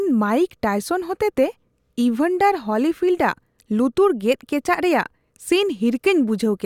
mic Tyson ᱦᱚᱛᱮᱛᱮ Evander Holyfield ᱞᱟᱜ ᱞᱩᱛᱩᱨ ᱜᱮᱫ ᱠᱮᱪᱟᱜ ᱨᱮᱭᱟᱜ ᱥᱤᱱ ᱦᱤᱨᱠᱟᱹᱧ ᱵᱩᱡᱷᱟᱹᱣ